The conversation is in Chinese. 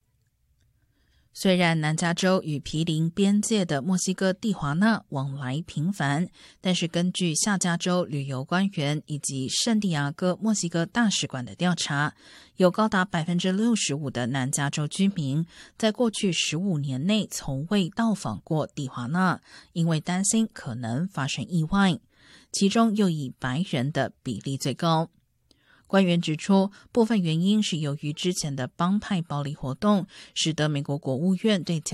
虽然南加州与毗邻边界的墨西哥蒂华纳往来频繁，但是根据下加州旅游官员以及圣地亚哥墨西哥大使馆的调查，有高达百分之六十五的南加州居民在过去十五年内从未到访过蒂华纳，因为担心可能发生意外，其中又以白人的比例最高。官员指出，部分原因是由于之前的帮派暴力活动，使得美国国务院对前